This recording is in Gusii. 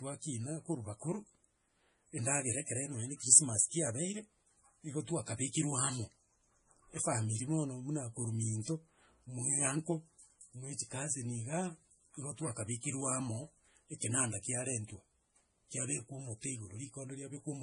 twakina korwa bakoru, endagera ekero nonye na ekrismasi kiabeire, igo twakabekirwe amo, efamiri bono buna korwa minto, mwa euncle, mwa echicousin igaa igo twakabekirwu amo, ekenanda kiarentwa, kiabekwa omote igoro, rikondo riabekwa